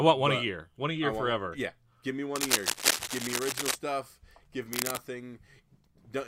want one but a year. One a year want, forever. yeah, give me one a year. Give me original stuff. Give me nothing. Is